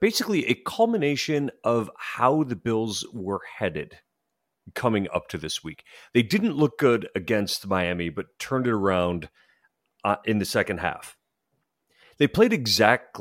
basically a culmination of how the Bills were headed coming up to this week? They didn't look good against Miami, but turned it around uh, in the second half. They played exactly